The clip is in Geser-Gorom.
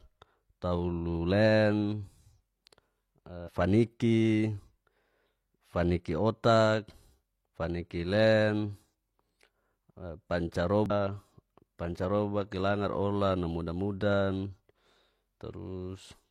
taululen, faniki, fanikiotak, fanikilen, pancaroba, pac[ncarobakilangat ola namudamudan,